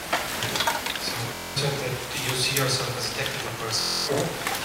said that you see yourself as a technical person. Uh-huh.